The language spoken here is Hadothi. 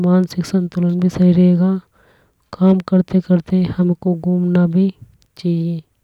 मानसिक संतुलन भी सही रहेगा। काम करते करते हमको घूमना भी चाहिए।